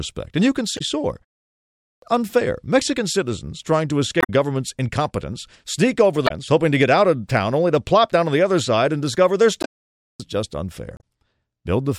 disrespect. And you can see sore. unfair. Mexican citizens trying to escape government's incompetence sneak over the fence, hoping to get out of town, only to plop down on the other side and discover they're still is just unfair. Build the